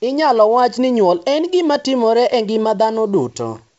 Inyalo wach ni nyuol en gima timore e ngima dhano duto.